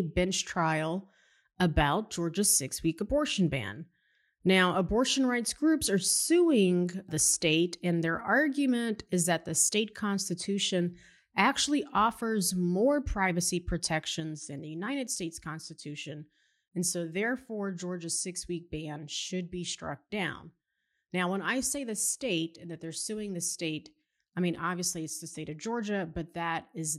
bench trial about Georgia's six week abortion ban. Now, abortion rights groups are suing the state, and their argument is that the state constitution actually offers more privacy protections than the United States Constitution, and so therefore Georgia's six week ban should be struck down. Now, when I say the state and that they're suing the state, I mean, obviously it's the state of Georgia, but that is